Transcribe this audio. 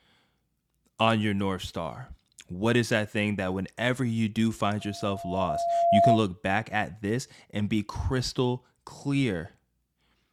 on your North Star. What is that thing that whenever you do find yourself lost, you can look back at this and be crystal clear